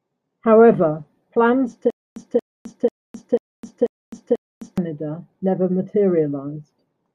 However, plans to Canada never materialised.